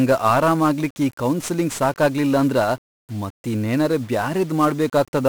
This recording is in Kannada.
ನಂಗ ಆರಾಮಾಗ್ಲಿಕ್ ಈ ಕೌನ್ಸಲಿಂಗ್ ಸಾಕಾಗ್ಲಿಲ್ಲಂದ್ರ ಮತ್ತೀನ್ನೇನರೆ ಬ್ಯಾರೆದ್ ಮಾಡ್ಬೇಕಾಗ್ತದಂತ